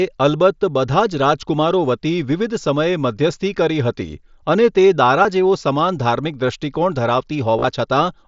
અલબત્ત, બધા જ રાજકુમારો વતી વિવિધ સમયે મધ્યસ્થી કરી હતી અને તે દારા જેવો સમાન ધાર્મિક દ્રષ્ટિકોણ ધરાવતી હોવા છતાં